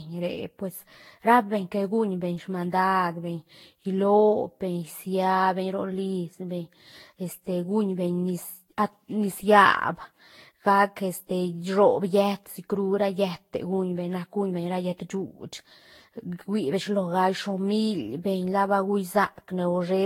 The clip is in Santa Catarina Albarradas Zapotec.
beñ re pues rap beñ que guñ beñ smandaa beñ iloo beñ siaa beñ ro lis beñ este guñ beñ nis- at- nisiab gac este shiob yët sicru ra yëte guñ beñ nac guñ beñ ra yët shuuch hui beñ shilo gaí shomiil beñ la ba guú sac ne o sheta